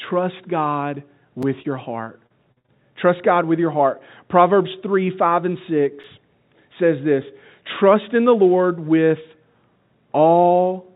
trust God with your heart. Trust God with your heart. Proverbs 3 5 and 6 says this Trust in the Lord with all